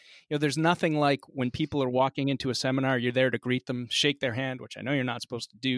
you know, there's nothing like when people are walking into a seminar, you're there to greet them, shake their hand, which I know you're not supposed to do